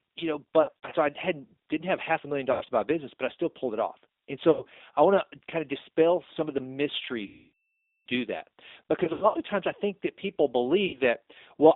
you know, but I, so I had, didn't have half a million dollars to buy a business, but I still pulled it off. And so I want to kind of dispel some of the mysteries do that. Because a lot of times I think that people believe that, well,